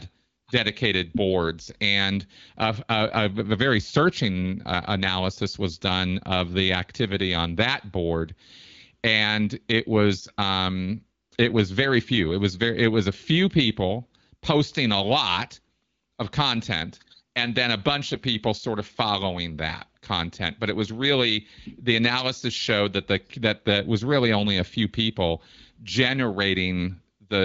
dedicated boards. And a, a, a very searching uh, analysis was done of the activity on that board and it was um, it was very few. It was very it was a few people posting a lot of content, and then a bunch of people sort of following that content. But it was really the analysis showed that the that that was really only a few people generating the